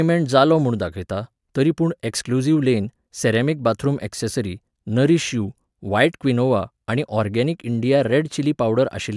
payment जालो म्हूण दाखयता, तरी पूण exclusive lane, ceramic bathroom accessory, nourish you, white quinoa आनी organic India red chilli powder आशिल्ली